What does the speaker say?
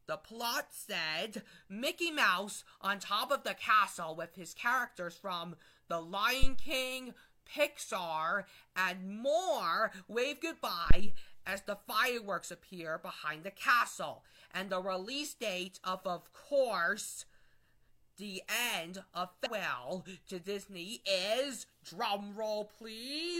the plot said Mickey Mouse on top of the castle with his characters from The Lion King, Pixar, and more wave goodbye as the fireworks appear behind the castle, and the release date of, of course, the end of Farewell to Disney is, drumroll please,